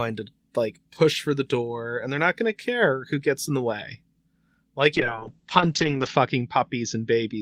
going to like push for the door, and they're not going to care who gets in the way like, you know, punting the fucking puppies and babies